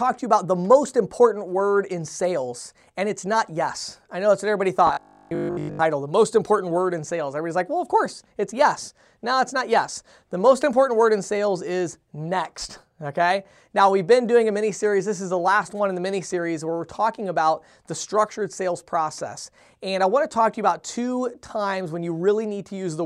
talk to you about the most important word in sales, and it's not yes. I know that's what everybody thought, you know, when you read the title, the most important word in sales. Everybody's like, well, of course, it's yes. No, it's not yes. The most important word in sales is next. Okay? Now, we've been doing a mini series. This is the last one in the mini series where we're talking about the structured sales process. And I want to talk to you about two times when you really need to use the